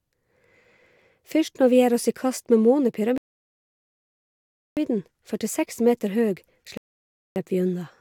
Fyrst når vi gjer oss i kast med månepyramiden, 46 meter høg, slepp vi unna.